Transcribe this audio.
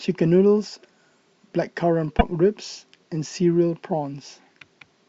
Chicken Noodles Blackcurrant Pork Ribs and Cereal Prawns